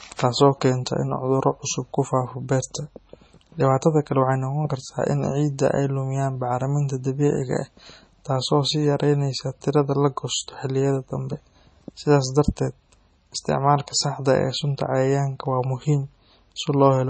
taasoo keenta in cudurro cusub ku faafo beerta. Dhibaatada kale waxay noqon kartaa in ciidda ay lumiyaan bacriminta dabiiciga ah taasoo sii yareyneysa tirada la goosto xilliyada dambe. Sidaas darteed, isticmaalka saxda ah ee sunta cayayaanka waa muhiim si loo helo